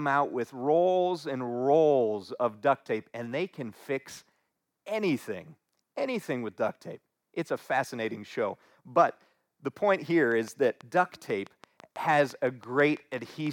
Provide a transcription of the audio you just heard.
out with rolls and rolls of duct tape, and they can fix anything, anything with duct tape. It's a fascinating show. But the point here is that duct tape has a great adhesive